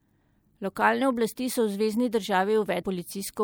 Lokalne oblasti so v zvezni državi uvedle policijsko